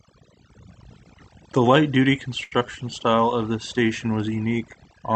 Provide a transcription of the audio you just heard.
The light-duty construction style of this station was unique